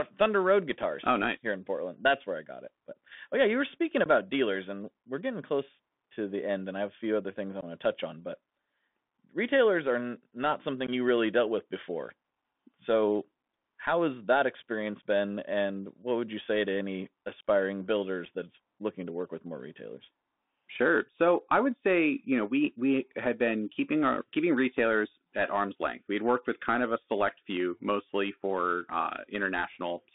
got Thunder Road guitars. Oh, nice. Here in Portland, that's where I got it. But oh yeah, you were speaking about dealers, and we're getting close to the end, and I have a few other things I want to touch on, but retailers are n- not something you really dealt with before. So how has that experience been? And what would you say to any aspiring builders that's looking to work with more retailers? Sure. So I would say, you know, we we had been keeping our keeping retailers at arm's length. We had worked with kind of a select few, mostly for uh, international